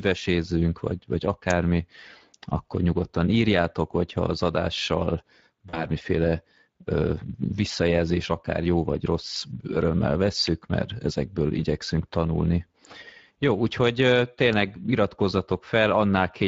kivesézünk, vagy, vagy akármi, akkor nyugodtan írjátok, vagy ha az adással bármiféle visszajelzés akár jó vagy rossz örömmel vesszük, mert ezekből igyekszünk tanulni. Jó, úgyhogy tényleg iratkozzatok fel, annál